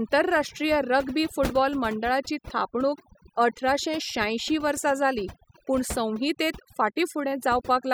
आंतरराश्ट्रीय rugby football मंडळाची थापणूक अठराशे शांयशीं वर्सा जाली, पूण संहितेंत फाटींफुडें जावपाक